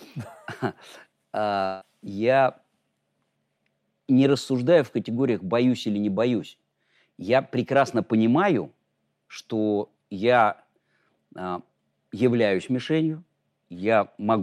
А, я не рассуждаю в категориях боюсь или не боюсь. Я прекрасно понимаю, что я а, являюсь мишенью, я могу